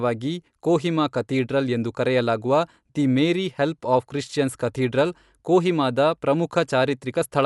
Kohima cathedral ಎಂದು ಕರೆಯಲಾಗುವ the Mary Help of Christians cathedral, ಕೋಹಿಮಾದ ಪ್ರಮುಖ ಚಾರಿತ್ರಿಕ